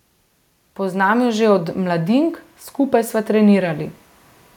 Poznam jo že od mladink, skupaj sva trenirali.